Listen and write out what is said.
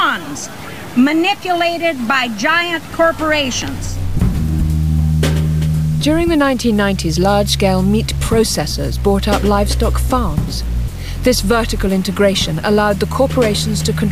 pawns manipulated by giant corporations. During the 1990s, large-scale meat processors bought up livestock farms. This vertical integration allowed the corporations to